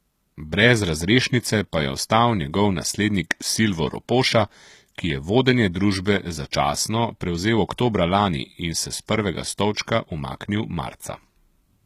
Brez razrešnice pa je ostal njegov naslednik Silvo Ropoša, ki je vodenje družbe začasno prevzel oktobra lani in se s prvega stolčka umaknil marca.